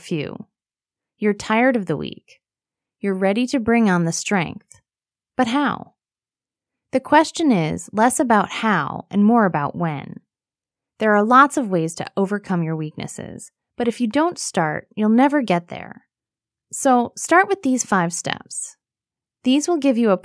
few. You're tired of the weak. You're ready to bring on the strength. But how? The question is less about how and more about when. There are lots of ways to overcome your weaknesses, but if you don't start, you'll never get there. So, start with these five steps. These will give you a